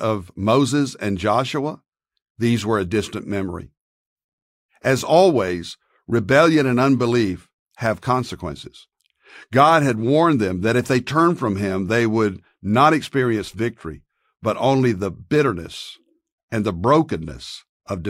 of Moses and Joshua, these were a distant memory. As always, rebellion and unbelief have consequences. God had warned them that if they turned from Him, they would not experience victory, but only the bitterness and the brokenness of